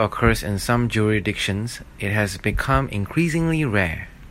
occurs in some jurisdictions, it has become increasingly rare.